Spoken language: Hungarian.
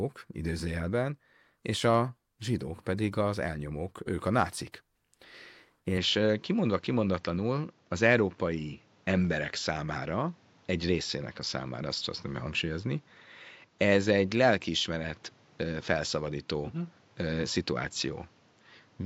időzőjelben, és a zsidók pedig az elnyomók, ők a nácik. És kimondva kimondatlanul az európai emberek számára, egy részének a számára, azt azt nem hangsúlyozni, ez egy lelkiismeret felszabadító uh-huh. szituáció.